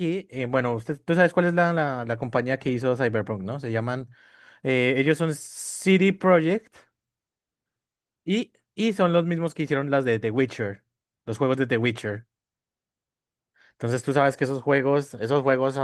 eh, bueno, usted, tú sabes cuál es la, la, la compañía que hizo Cyberpunk, ¿no? Se llaman, eh, ellos son CD Projekt Y, y son los mismos que hicieron las de The Witcher, los juegos de The Witcher. Entonces tú sabes que esos juegos, esos juegos